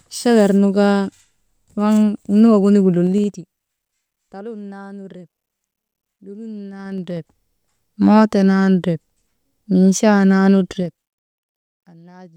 Chadar nu kaa waŋ nuwak wenigu lolii ti, talun naanu drep, lulun naanu drep, mooto naanu drep, michak naanu drep, anna ti